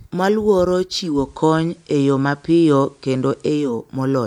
malworo chiwo kony e yo mapiyo kendo e yo molony.